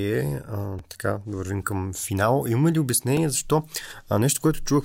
а, така да вървим към финал, имаме ли обяснение защо а, нещо, което чувах